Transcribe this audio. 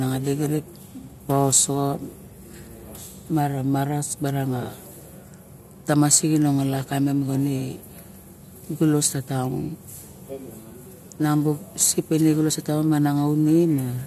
nangadi xirip ba osoxo mara maras bara ma tamasin ene ngola kaim ne me gulos ra taon nam bu sip ka taon miang a une ma